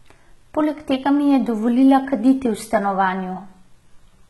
Poleg tega mi je dovolila kaditi v stanovanju.